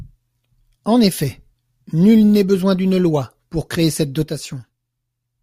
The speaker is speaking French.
En effet, nul n’est besoin d’une loi pour créer cette dotation.